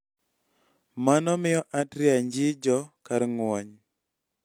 Mano miyo atria njijo kar ng'wony.